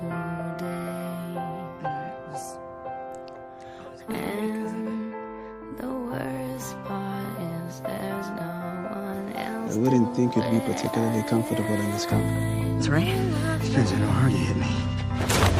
I wouldn't think you'd be particularly comfortable in this company. That's right. Spencer, on how hard you